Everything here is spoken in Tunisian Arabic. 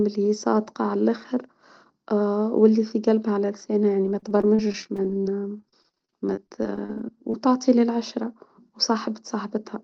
إللي هي صادقة على اللاخر، وإللي في قلبها على لسانها، يعني ما تبرمجش من مات وتعطي للعشرة، وصاحبة صاحبتها